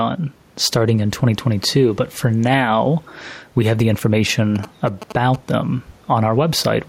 starting in 2022. But for now, we have the information about them on our website,